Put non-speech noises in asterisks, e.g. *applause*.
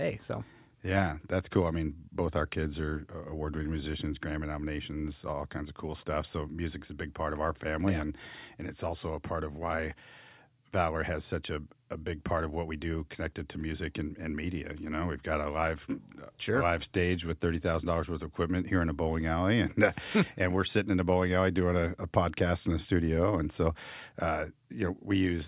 day. So yeah, that's cool. I mean, both our kids are uh, award winning musicians, Grammy nominations, all kinds of cool stuff. So music's a big part of our family yeah. and and it's also a part of why Valor has such a, a big part of what we do connected to music and, and media. You know, we've got a live sure. a live stage with thirty thousand dollars worth of equipment here in a bowling alley, and *laughs* uh, and we're sitting in a bowling alley doing a, a podcast in a studio. And so, uh, you know, we use